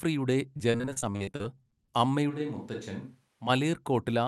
ജാഫ്രിയുടെ ജനനസമയത്ത് അമ്മയുടെ മുത്തച്ഛൻ മലേർകോട്ട്ല